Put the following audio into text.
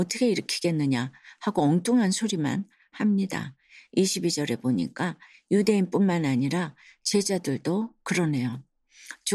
어떻게 일으키겠느냐 하고 엉뚱한 소리만 합니다. 22절에 보니까 유대인뿐만 아니라 제자들도 그러네요.